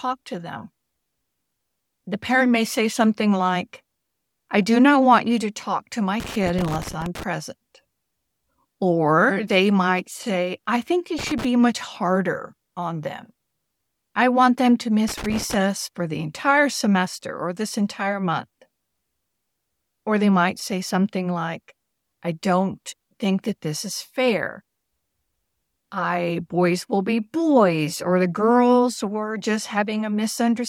talked to them. The parent may say something like, I do not want you to talk to my kid unless I'm present. Or they might say, I think it should be much harder on them. I want them to miss recess for the entire semester or this entire month. Or they might say something like, I don't think that this is fair. I boys will be boys, or the girls were just having a